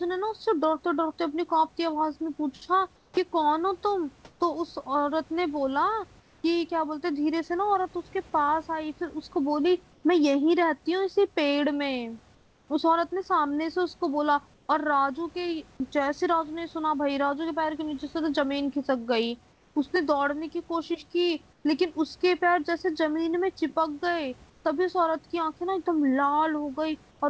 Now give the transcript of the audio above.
ने ना उससे डरते डरते अपनी कांपती आवाज में पूछा कि कौन हो तुम तो उस औरत ने बोला कि क्या बोलते धीरे से ना औरत उसके पास आई फिर उसको बोली मैं यहीं रहती हूँ इसी पेड़ में उस औरत ने सामने से उसको बोला और राजू के जैसे राजू ने सुना भाई राजू के पैर के नीचे से तो जमीन खिसक गई उसने दौड़ने की कोशिश की लेकिन उसके पैर जैसे जमीन में चिपक गए तभी उस औरत की आंखें ना एकदम लाल हो गई और